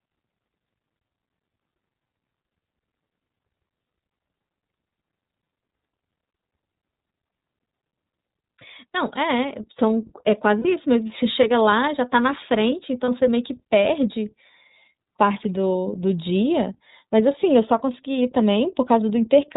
Não, é, são, é quase isso, mas você chega lá, já tá na frente, então você meio que perde parte do, do dia. Mas assim, eu só consegui ir também por causa do intercâmbio.